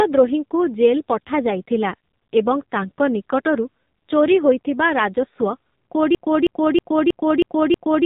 ଦେଶଦ୍ରୋହୀଙ୍କୁ jail ପଠାଯାଇଥିଲା ଏବଂ ତାଙ୍କ ନିକଟରୁ ଚୋରି ହୋଇଥିବା ରାଜସ୍ୱ କୋଡ଼ିଏ